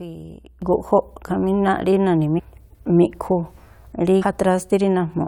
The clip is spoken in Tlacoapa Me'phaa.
guꞌjóꞌ khamí náa̱ rí na̱ni̱méjúnꞌ mi̱ꞌkhu, rígá trástí rí najmu̱ꞌ,